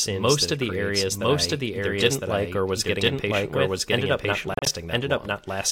sins that it creates, most of the areas that I either didn't like or was getting impatient with ended up not lasting that long.